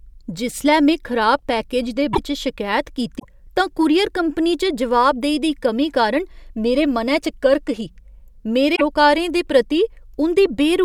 जिसलै में खराब पैकेज दे च शकैत कीती तां कूरियर कंपनी च जवाबदेही दी कमी कारण मेरे मनै च करक ही। मेरे सरोकारें दे प्रति उं'दी बेरुखी